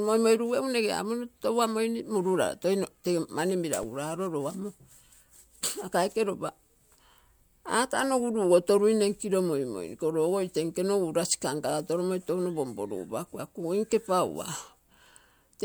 moimoilugu egu nege apomino toua moini mulurala toi tege mani melaguralo lo amo ako aike lopa ata nogu lugoto-luine nkilo moimoini kologo ite nke nogu ulasi kaukagatolomoi touno pompolugupakui ako kugui nke pautt.